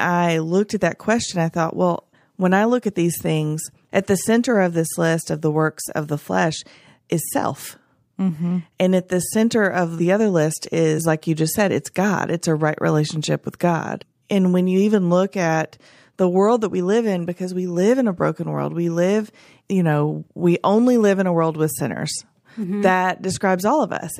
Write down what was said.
I looked at that question, I thought, well, when I look at these things, at the center of this list of the works of the flesh is self. Mm-hmm. And at the center of the other list is, like you just said, it's God. It's a right relationship with God. And when you even look at the world that we live in, because we live in a broken world, we live, you know, we only live in a world with sinners. Mm-hmm. That describes all of us.